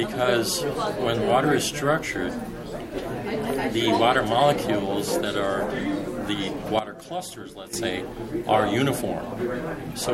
because when water is structured, the water molecules that are the water clusters, let's say, are uniform. So